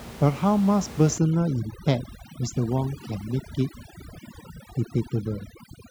but how much personal impact Mister Wang can make it debatable